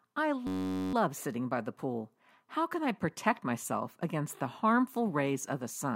I love sitting by the pool. How can I protect myself against the harmful rays of the sun?